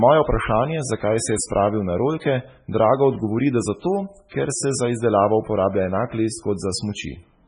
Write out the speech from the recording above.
moje vprašanje, zakaj se je spravil na rolke, Drago odgovori, da zato, ker se za izdelavo uporablja enak les kot za smuči.